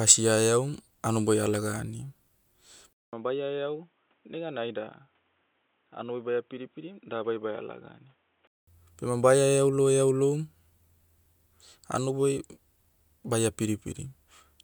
basia heaum, hanoboi alega anim. Bema baia eau, neganaida, hanoi baia pidipidim dabai baia lagahani. Bema baia heau lou heau loum, hanoboi, baia pidipidim.